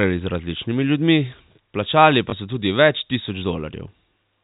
z različnimi ljudmi, plačali pa so tudi več tisoč dolarjev.